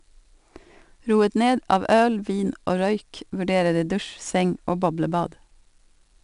Roet ned av øl, vin og røyk vurderer de dusj, seng og boblebad.